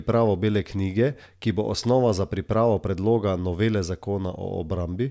pripravo bele knjige, ki bo osnova za pripravo predloga novele zakona o obrambi?